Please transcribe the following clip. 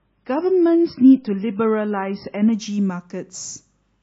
governments need to liberalise energy markets